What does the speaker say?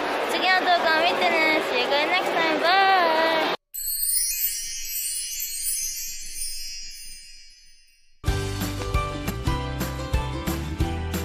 次の動画を見てね See you guys next time, bye!